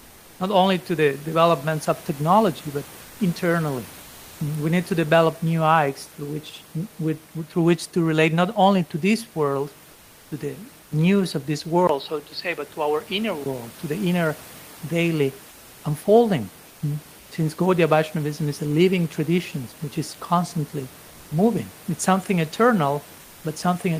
not only to the developments of technology, but internally. Mm, we need to develop new eyes through which, with, through which to relate not only to this world, to the news of this world, so to say, but to our inner world, to the inner daily unfolding. Hmm? Since Gaudiya Vaishnavism is a living tradition which is constantly moving, it's something eternal, but something